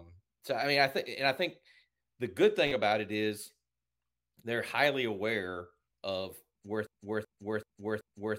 so I mean, I think, and I think the good thing about it is they're highly aware of where